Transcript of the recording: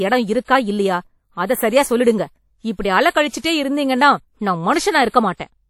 இடம் இருக்கா இல்லையா, அத சரியா சொல்லிடுங்க. இப்படி அலைக்கழிச்சுட்டே இருந்தீங்கன்னா நான் மனுஷனா இருக்க மாட்டேன்.